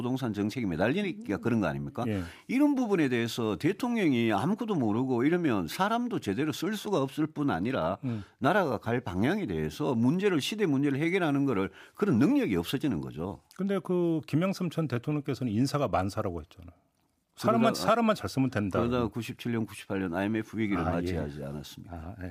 부동산 정책이 매달리니까 그런 거 아닙니까? 예. 이런 부분에 대해서 대통령이 아무것도 모르고 이러면 사람도 제대로 쓸 수가 없을 뿐 아니라 음. 나라가 갈 방향에 대해서 문제를 시대 문제를 해결하는 거를 그런 능력이 없어지는 거죠. 근데 그 김영삼 전 대통령께서는 인사가 만사라고 했잖아요. 사람만 그러다, 아, 사람만 잘 쓰면 된다. 그러다 97년, 98년 IMF 위기를 아, 예. 맞이하지 예. 않았습니까? 아, 예.